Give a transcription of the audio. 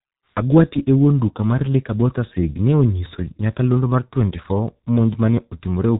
Agwati e wuoni duka mar Liguor Bothasig ni e oniyiso niyakalonido mar 24 monij mani e otimore